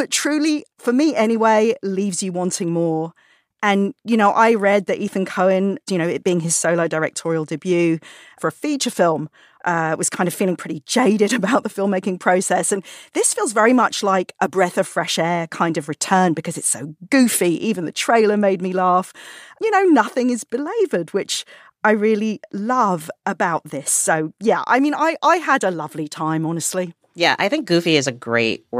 that truly for me anyway leaves you wanting more and, you know, I read that Ethan Coen, you know, it being his solo directorial debut for a feature film, uh, was kind of feeling pretty jaded about the filmmaking process. And this feels very much like a breath of fresh air kind of return because it's so goofy. Even the trailer made me laugh. You know, nothing is belabored, which I really love about this. So, yeah, I mean, I, I had a lovely time, honestly. Yeah, I think goofy is a great